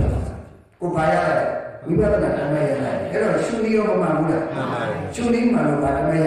ြစ်တာ။ကိုပါရတယ်ဝိပဿနာဓမ္မရတယ်အဲ့တော့ရှုနည်းရောမမှန်ဘူးလားမှန်ပါတယ်ရှုနည်းမှန်လို့ဗာဓမ္မရ